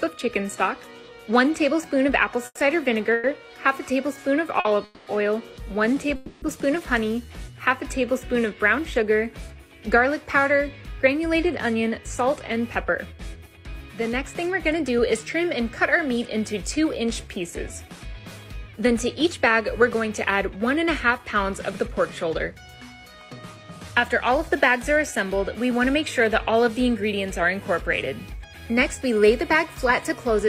of chicken stock, 1 tablespoon of apple cider vinegar, half a tablespoon of olive oil, 1 tablespoon of honey, half a tablespoon of brown sugar, garlic powder, granulated onion, salt, and pepper. The next thing we're gonna do is trim and cut our meat into 2 inch pieces. Then to each bag, we're going to add one and a half pounds of the pork shoulder. After all of the bags are assembled, we want to make sure that all of the ingredients are incorporated. Next, we lay the bag flat to close it